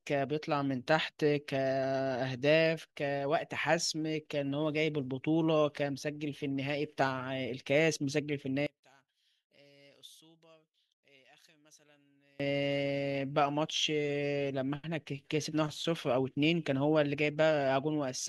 كبيطلع من تحت كاهداف كوقت حسم كان هو جايب البطوله كمسجل في النهائي بتاع الكاس مسجل في النهائي بتاع آه، السوبر آه، اخر مثلا آه، بقى ماتش آه، لما احنا ك- كسبنا 1-0 او 2 كان هو اللي جايب بقى جون